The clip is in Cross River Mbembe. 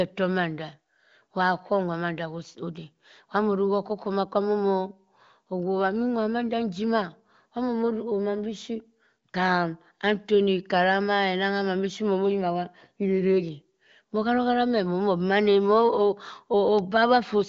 etomma nda e. wah aghom nwa mand ade e. Waa mo ruhi kho oghoghoma kiwa mono wo bhah. ingha nnanda nyima. waa mono wobha bishit. kham anthong. kharama mann bishhip momo yima ha irek rek e. moh harohara meh but momo manage moh obabha fot